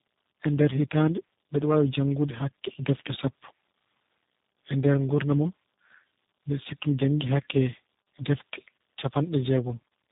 E nder hitaande mbeɗa waawi janngude hakke defte sappo. E nder nguurndam am, mbeɗa sikki mi janngii hakke defte capanɗe jeegom.